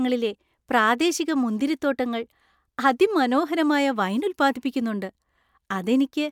പ്രാദേശിക മുന്തിരിത്തോട്ടങ്ങൾ അതിമനോഹരമായ വൈൻ ഉത്പാദിപ്പിക്കുന്നുണ്ട്, അത് എനിക്ക്